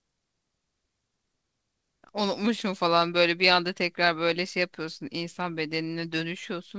Unutmuşum falan böyle bir anda tekrar böyle şey yapıyorsun. insan bedenine dönüşüyorsun.